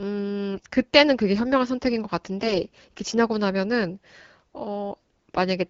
음, 그때는 그게 현명한 선택인 것 같은데, 이게 지나고 나면은, 어, 만약에